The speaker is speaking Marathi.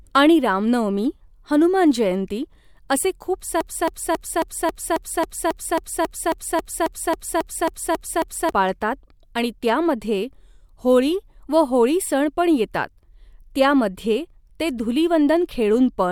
आणि रामनवमी हनुमान जयंती असे खूप सारे पाळतात आणि त्यामध्ये होळी व होळी सण पण येतात, त्यामध्ये ते धुलिवंदन खेळून पण